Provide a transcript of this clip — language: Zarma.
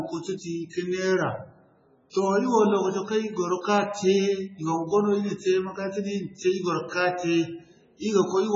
ka tuti ka neera. Toh ir wo lokaco kaŋ ir gwaro ka tey yongo no ir na tey makaranta no ir na te ir gwaro ka tey ir ga koy ir